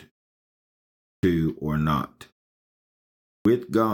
to or not. With God